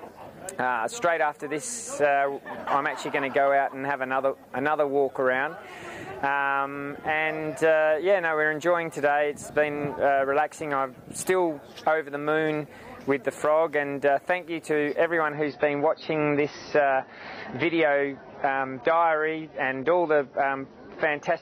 straight after this, I'm actually going to go out and have another another walk around. Um, and uh, yeah, no, we're enjoying today. It's been uh, relaxing. I'm still over the moon with the frog, and uh, thank you to everyone who's been watching this uh, video um, diary and all the um, fantastic